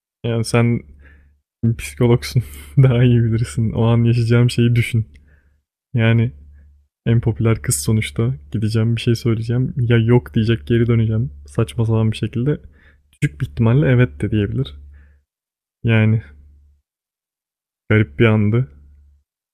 yani sen psikologsun daha iyi bilirsin. O an yaşayacağım şeyi düşün. Yani en popüler kız sonuçta. Gideceğim bir şey söyleyeceğim. Ya yok diyecek geri döneceğim. Saçma sapan bir şekilde. Küçük bir ihtimalle evet de diyebilir. Yani Garip bir andı.